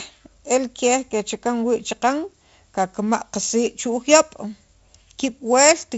el keej kichakan wii' chaqan kikk'ama' qasii' chu' juyoob' kiib' wult